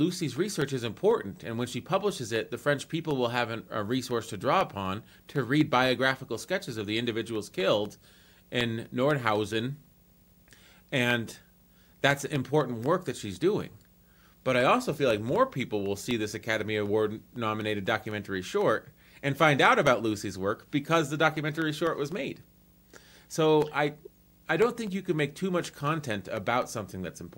Lucy's research is important, and when she publishes it, the French people will have an, a resource to draw upon to read biographical sketches of the individuals killed in Nordhausen, and that's important work that she's doing. But I also feel like more people will see this Academy Award nominated documentary short and find out about Lucy's work because the documentary short was made. So I I don't think you can make too much content about something that's